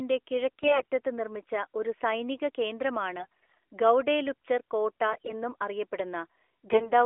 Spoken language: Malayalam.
കിഴക്കേ അറ്റത്ത് നിർമ്മിച്ച ഒരു സൈനിക കേന്ദ്രമാണ് ഗൗഡെലുപ്ചർ കോട്ട എന്നും അറിയപ്പെടുന്ന ഗന്ദൌലിം